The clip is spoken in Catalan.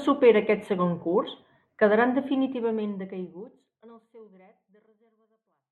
supera aquest segon curs, quedaran definitivament decaiguts en el seu dret de reserva de plaça.